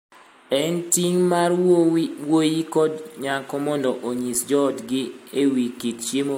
En ting mar wuoyi kod nyako mondo onyis joodgi e wii kit chiemo